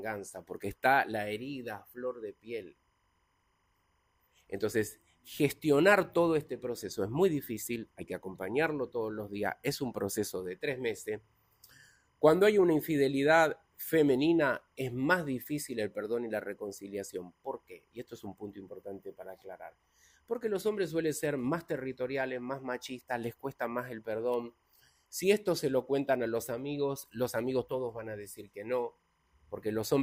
venganza, porque está la herida flor de piel, entonces, gestionar todo este proceso es muy difícil, hay que acompañarlo todos los días, es un proceso de tres meses. Cuando hay una infidelidad femenina, es más difícil el perdón y la reconciliación. ¿Por qué? Y esto es un punto importante para aclarar. Porque los hombres suelen ser más territoriales, más machistas, les cuesta más el perdón. Si esto se lo cuentan a los amigos, los amigos todos van a decir que no porque los